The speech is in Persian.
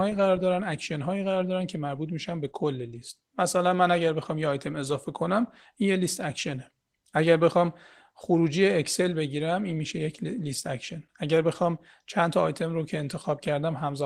هایی قرار دارن اکشن هایی قرار دارن که مربوط میشن به کل لیست مثلا من اگر بخوام یه آیتم اضافه کنم این یه لیست اکشنه اگر بخوام خروجی اکسل بگیرم این میشه یک لیست اکشن اگر بخوام چند تا آیتم رو که انتخاب کردم همزمان